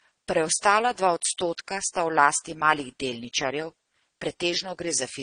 Preostala dva odstotka sta v lasti malih delničarjev, pretežno gre za